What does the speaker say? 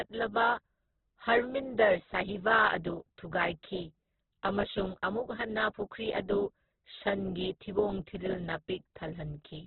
ꯁꯥꯒꯠꯂꯕ ꯍꯔꯃꯤꯟꯗꯔ ꯁꯥꯍꯤꯕ ꯑꯗꯨ ꯊꯨꯒꯥꯏꯈꯤ, ꯑꯃꯁꯨꯡ ꯑꯃꯨꯛ ꯍꯟꯅ ꯄꯨꯈ꯭ꯔꯤ ꯑꯗꯨ ꯁꯟꯒꯤ ꯊꯤꯕꯣꯡ ꯊꯤꯔꯤꯜꯅ ꯄꯤꯛ ꯊꯜꯍꯟꯈꯤ꯫